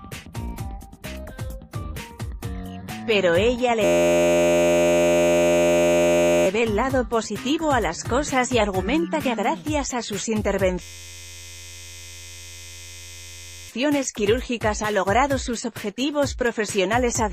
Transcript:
pero ella le ve el lado positivo a las cosas y argumenta que gracias a sus intervenciones quirúrgicas ha logrado sus objetivos profesionales